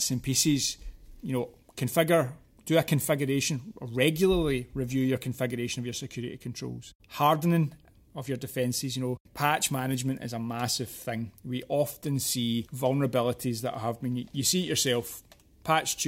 and pieces, you know, configure, do a configuration, regularly review your configuration of your security controls. Hardening of your defences, you know, patch management is a massive thing. We often see vulnerabilities that have been, you see it yourself, Patch